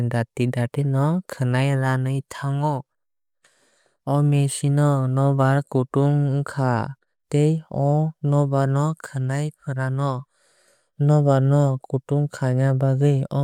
dati dati no khwnai raui thango. O machine o nokbar kutung ongkha tei abo nokbar no khwnai fwrano. Nokkar no kutung khaina bagwui o